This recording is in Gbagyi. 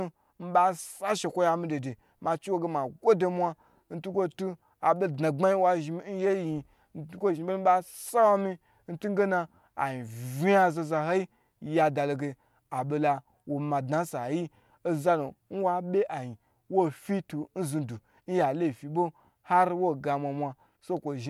in mi ba sa shekowyi ami dai da ma chi wo ge magode mwa in tukwo abo dna gbma yi in wa zhi in ye yi nyi, kwo zho zhi bonu in mi ba sa-wami in tugena ayin vnaya zaho zaho yi yadalo ge abo lawo ma dna sa yi oza nu wa bye ayin wo fi tu in znu du in ya laifi bo ar wo ga mwa mwa so ko zhin